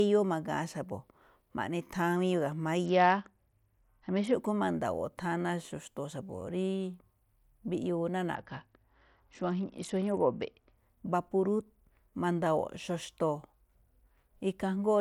eyoo ma̱ga̱a̱n xa̱bo̱, ma̱ꞌne thawiin ne̱ ga̱jma̱á yááꞌ. Jamí xúꞌkhue̱n máꞌ ma̱nda̱wo̱o̱ thana xo̱xto̱o̱ xa̱bo̱ rí mbiꞌyuu thana rí na̱ꞌkha̱ xuajñúú go̱be̱ꞌ bapurúꞌ, ma̱nda̱wo̱o̱ xo̱xto̱o̱. Ikhaa jngó